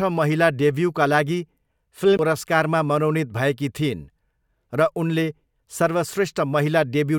महिला डेब्युका लागि फिल्मफेयर पुरस्कारमा मनोनीत भएकी थिइन् र उनले सर्वश्रेष्ठ महिला